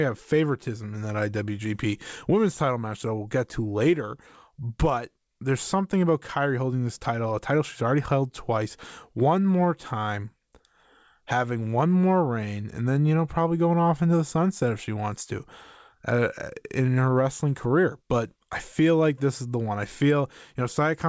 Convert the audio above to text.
have favoritism in that IWGP women's title match that we'll get to later, but there's something about Kairi holding this title, a title she's already held twice, one more time, having one more reign, and then, you know, probably going off into the sunset if she wants to uh, in her wrestling career. But I feel like this is the one. I feel, you know, Saya